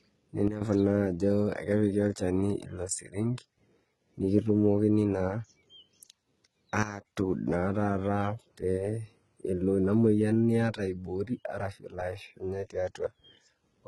ninepu naa ajo kepiki olchani ilo siringi nikitumoki naa atuud naa na pee elo ina muoyian niata aiboori arashu elo aishunye tiatua